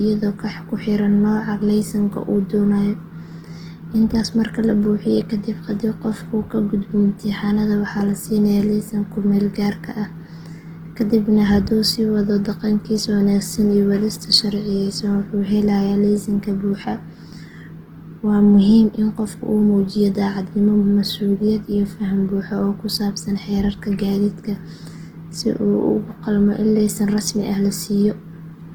iyadoo ku xiran nooca laysanka uu doonayo. Intaas marka la buuxiyo kadib, haddii qofku ka gudbo imtixaannada waxaa la siinayaa laysanka ku meel gaarka ah, kadibna hadduu sii wado dhaqankiisa wanaagsan iyo wadista sharciyaysan wuxuu helayaa laysanka buuxa. Waa muhiim in qofku uu muujiyaa daacadnimo, masuuliyad iyo faham buuxa oo ku saabsan xeerarka gaadiidka si uu ugu qalmo in laysan rasmi ah la siiyo.